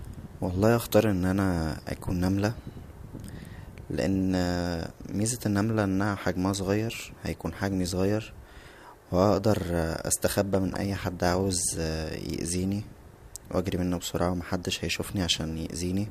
والله اختار ان انا اكون نمله لان ميزة النمله انها حجمها صغير هيكون حجمى صغير و هقدر استخبى من اى حد عاوز ياذينى و اجرى منه بسرعه محدش هيشوفنى عشان ياذينى